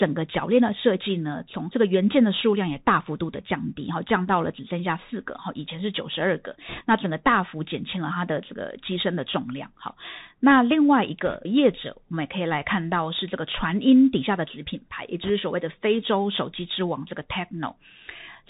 整个铰链的设计呢，从这个原件的数量也大幅度的降低，哈，降到了只剩下四个，哈，以前是九十二个，那整个大幅减轻了它的这个机身的重量，好，那另外一个业者，我们也可以来看到是这个传音底下的子品牌，也就是所谓的非洲手机之王这个 Techno。